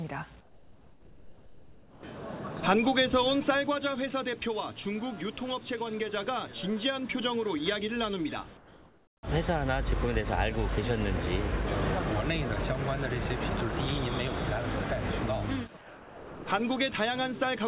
한국에서 온 쌀과자 회사 대표와 중국 유통업체 관계자가 진지한 표정으로 이야기를 나눕니다. 회사나 제품에 대해서 알고 계셨는지 国内的相关的这些品就是第一您没有其他的没有代理渠道 음. 한국의 다양한 쌀